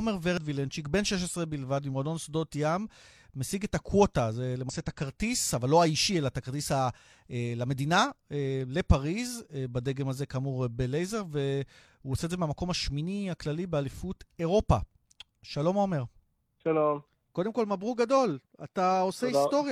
עומר ורד וילנצ'יק, בן 16 בלבד, ממועדון שדות ים, משיג את הקווטה, זה למעשה את הכרטיס, אבל לא האישי, אלא את הכרטיס ה, למדינה, לפריז, בדגם הזה כאמור בלייזר, והוא עושה את זה מהמקום השמיני הכללי באליפות אירופה. שלום עומר. שלום. קודם כל, מברוק גדול. אתה עושה תודה. היסטוריה.